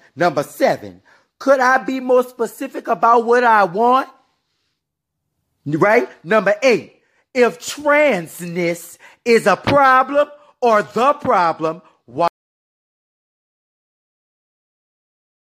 Number seven. Could I be more specific about what I want? Right? Number eight. If transness is a problem or the problem, why?